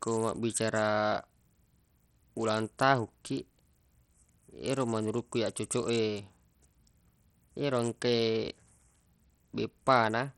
mabbicara ulang tahukkiq ero menurukku iyyaq cocoq e yero engke beppa na